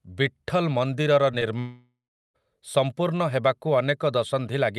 ବିଟ୍ଠଲ ମନ୍ଦିରର ନିର୍ମାଣ ସମ୍ପୂର୍ଣ୍ଣ ହେବାକୁ ଅନେକ ଦଶନ୍ଧି